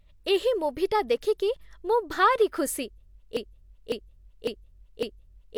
ଏହି ମୁଭିଟା ଦେଖିକି ମୁଁ ଭାରି ଖୁସି ।